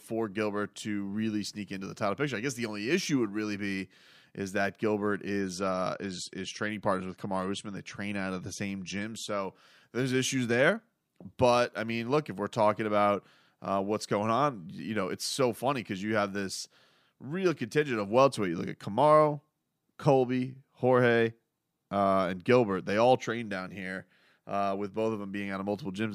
for Gilbert to really sneak into the title picture? I guess the only issue would really be is that Gilbert is uh, is is training partners with Kamaru Usman. They train out of the same gym, so there's issues there. But I mean, look, if we're talking about uh, what's going on, you know, it's so funny because you have this real contingent of welterweight. You look at Kamaru, Colby, Jorge, uh, and Gilbert. They all train down here, uh, with both of them being out of multiple gyms.